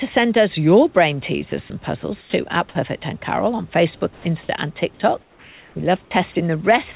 to send us your brain teasers and puzzles to at Perfect 10 Carol on Facebook, Insta, and TikTok. We love testing the rest